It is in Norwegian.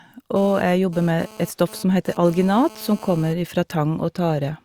Og jeg jobber med et stoff som heter alginat, som kommer ifra tang og tare.